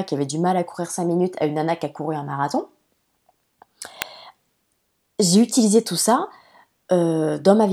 qui avait du mal à courir 5 minutes à une nana qui a couru un marathon. J'ai utilisé tout ça euh, dans ma